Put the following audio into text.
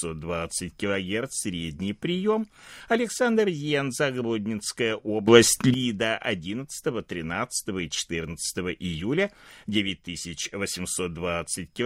килогерц, средний прием. Александр Йенза, Гродненская область, Лида, 11, 13 и 14 июля 9820